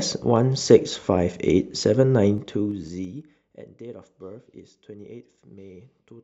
one six five eight seven nine two Z and Date of birth IS twenty eighth May two